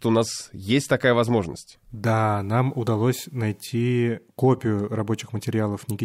у нас есть такая возможность. Да, нам удалось найти копию рабочих материалов